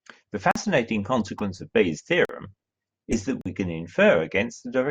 The fascinating consequence of Bayes' theorem is that we can infer against the